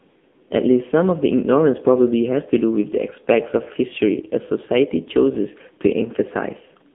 at least some of the ignorance probably has to do with the aspects of history A society chooses to emphasise